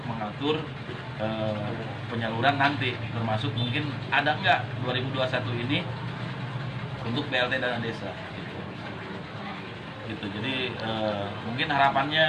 mengatur Eh, penyaluran nanti termasuk mungkin ada nggak 2021 ini untuk BLT dana desa gitu, gitu jadi e, mungkin harapannya